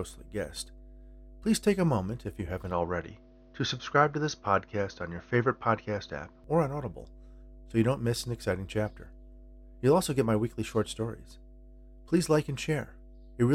ghostly guest, please take a moment, if you haven't already, to subscribe to this podcast on your favorite podcast app or on Audible so you don't miss an exciting chapter. You'll also get my weekly short stories. Please like and share it